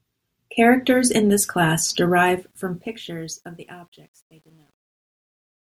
Characters in this class derive from pictures of the objects they denote.